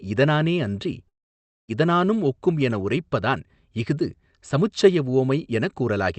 இதனானே அன்றி இதனானும் ஒக்கும் என உரைப்பதான் இஃது சமுச்சயவுவமை எனக் கூறலாகின்றது.